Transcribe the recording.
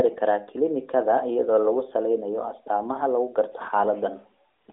baari karaa kiliinikada iyadoo lagu salaynayo astaamaha lagu garto xaaladan.